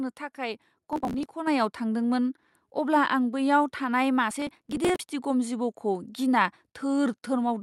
थाखाय कमपाउन्दनि खनायाव थांदोंमोन, अब्ला आं बैयाव थानाय मासे गिदिर फिथिगम जिबौखौ गिना थोर थोर